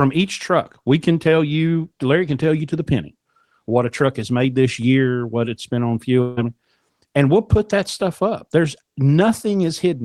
from each truck we can tell you larry can tell you to the penny what a truck has made this year what it's spent on fuel I mean, and we'll put that stuff up there's nothing is hidden